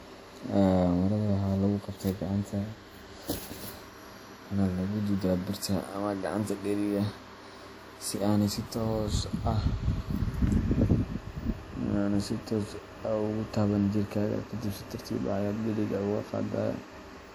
dheriga, si aanay si toos ah ugu taaban jirkaaga. Kadib, si tartiib ah ayaad dheriga uga qaadaa